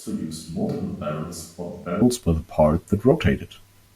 used multiple barrels, but the barrels were the part that rotated.